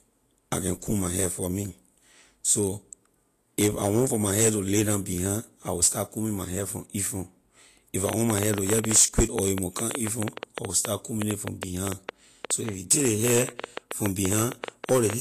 I can comb my hair for me so if I want for my hair to lay down behind I will start combing my hair from in front if I want for my hair to jeh be straight or a mon come in front I will start combing it from behind so if you take ley hair from behind all ley